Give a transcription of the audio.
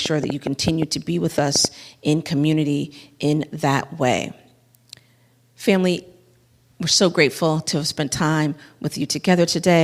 sure that you continue to be with us in community in that way. Family, we're so grateful to have spent time with you together today.